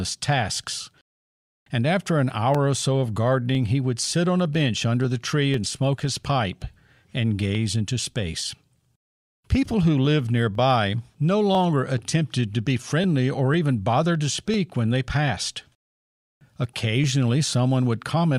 tasks. And after an hour or so of gardening, he would sit on a bench under the tree and smoke his pipe and gaze into space. People who lived nearby no longer attempted to be friendly or even bothered to speak when they passed. Occasionally, someone would comment